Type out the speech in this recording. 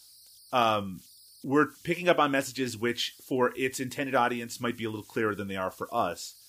um, we're picking up on messages which for its intended audience might be a little clearer than they are for us